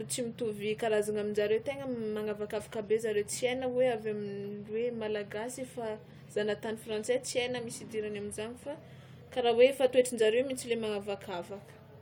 tsy mitovy karazagna amin-jareo tegna magnavakavaka be zareo tsy hay na hoe avy amin'ny hoe malagasy efa zanantany frantsay tsy na misy idirany am'zany fa karaha hoe efa toetrin-jareo mihitsy le magnavakavaka.